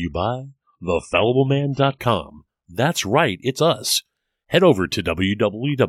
you by thefallibleman.com. That's right, it's us. Head over to